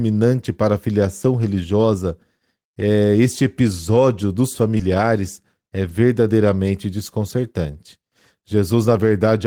determinante para a filiação religiosa é, este episódio dos familiares é verdadeiramente desconcertante. Jesus, na verdade,